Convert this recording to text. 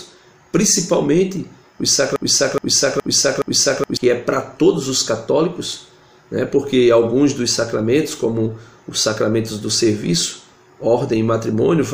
principalmente os sacramentos que é para todos os católicos, né? porque alguns dos sacramentos, como os sacramentos do serviço, ordem e matrimônio,